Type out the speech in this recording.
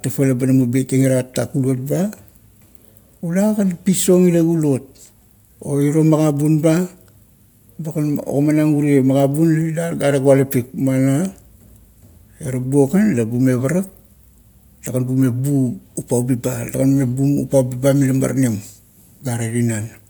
kulot ba, ula gan pisong irie kulot, o iro magabun ba. Bagan ogamanang urie magabun la ila gare kualapik. Muana, ira buo gan la bume parak, lagan bume bum upaubip ba, lagan bum upaubip ba mila maranim, gare tinan.